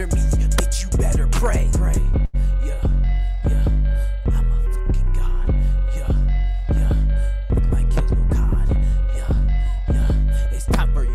under me, bitch, you better pray. pray. Yeah, yeah, I'm a fucking god. Yeah, yeah, with my kills, no god. Yeah, yeah, it's time for